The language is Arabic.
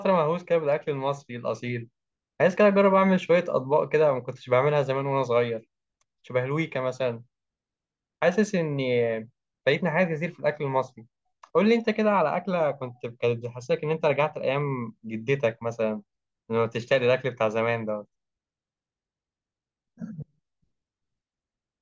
مهووس كده بالأكل المصري الأصيل عايز كده أجرب أعمل شوية أطباق كده ما كنتش بعملها زمان وأنا صغير شبه الويكا مثلا حاسس إني فايتني حاجات كتير في الأكل المصري قول لي أنت كده على أكلة كنت كانت بتحسسك إن أنت رجعت لأيام جدتك مثلا لما بتشتاق للأكل بتاع زمان ده